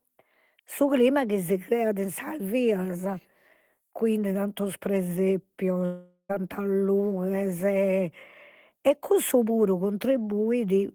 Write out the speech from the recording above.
su clima chi si creat in sas vias, quindi tantos presepios, tantas lughes, e cussu puru contribbuit